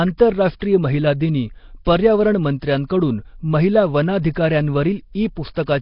आंतरराष्ट्रीय महिला दिनी पर्यावरण मंत्र्यांकडून महिला वनाधिकांऱ्यांवरील ई पुस्तकाचे